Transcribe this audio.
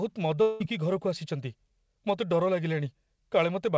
ବହୁତ ମଦ ପିଇକି ଘରକୁ ଆସିଚନ୍ତି । ମତେ ଡର ଲାଗିଲାଣି, କାଳେ ମତେ